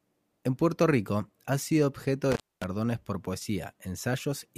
En Puerto Rico, ha sido objeto galardones por poesía, ensayos, y